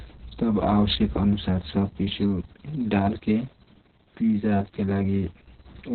तब आवश्यक अनुसार सबकिससो डालके पिजाके